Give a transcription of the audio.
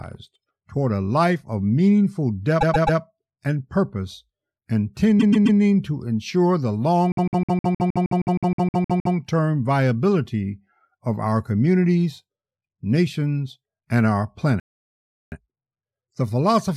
toward a life of meaningful depth and purpose and tending to ensure the long term viability of our communities, nations, and our planet. The philosophy's